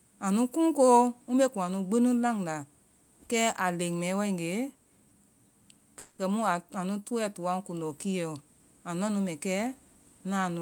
anu kun koo, mbe kun anu gbi landa, kɛ a len mɛɛ waegee, kɛmu anu tɔɛ toa ŋ kundɔ kllyɛɔ anua nu mɛ kɛ ŋaa nu